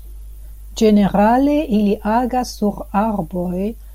Ĝenerale ili agas sur arboj